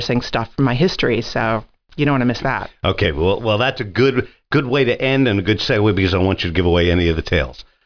stuff from my history. So you don't want to miss that. Okay, well, well, that's a good good way to end and a good segue because I want you to give away any of the tales.